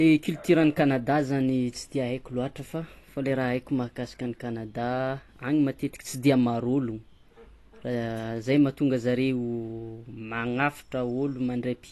Le kulturan'i Kanada zany tsy dia aiko loatra fa le raha aiko makasikan'i Kanadaz, any matetiky tsy dia maro olo, zay matonga zareo magnafatra olo mandray